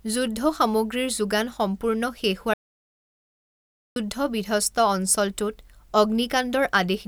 যুদ্ধসামগ্ৰীৰ যোগান সম্পূৰ্ণ শেষ হোৱাৰ যুদ্ধবিধ্বস্ত অঞ্চলটোত অগ্নিকাণ্ডৰ আদেশ